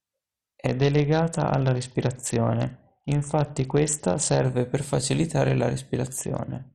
Ed è legata alla respirazione, infatti questa serve per facilitare la respirazione.